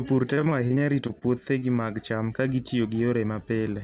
Jopur temo ahinya rito puothegi mag cham ka gitiyo gi yore mapile.